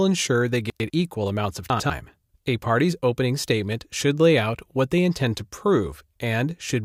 ensure they get equal amounts of time. A party's opening statement should lay out what they intend to prove and should